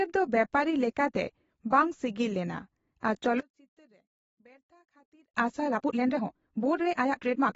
ᱫᱚ ᱵᱮᱯᱟᱨᱤ ᱞᱮᱠᱟᱛᱮ ᱵᱟᱝ ᱥᱤᱜᱤᱞ ᱞᱮᱱᱟ ᱟᱨ ᱪᱚᱞᱚᱛᱪᱤᱛᱟᱹᱨ ᱨᱮ ᱵᱮᱨᱛᱷᱟᱹ ᱠᱷᱟᱹᱛᱤᱨ ᱟᱥᱟ ᱨᱟᱹᱯᱩᱫ ᱞᱮᱱᱨᱮᱦᱚᱸ ᱵᱟᱨᱰᱮ ᱨᱮ ᱟᱭᱟᱜ ᱴᱨᱮᱰᱢᱟᱨᱠ